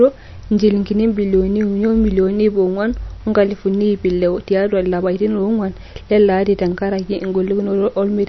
o injilingini bilioni uni imilioni iip oonguan o nkalifuni iip oile tiatu ilapatin oonguan leleari aa tengaraki golikinoto olmeitai